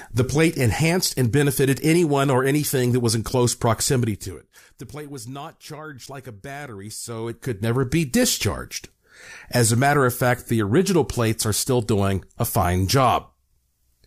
The plate enhanced and benefited anyone or anything that was in close proximity to it. The plate was not charged like a battery, so it could never be discharged. As a matter of fact, the original plates are still doing a fine job.